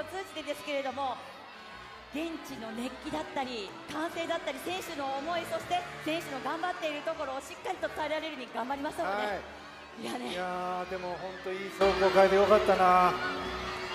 通じてですけれども現地の熱気だったり、歓声だったり、選手の思い、そして選手の頑張っているところをしっかりと伝えられるように頑張りましたので、はい、いやねいやでも本当、いい壮行会でよかったな、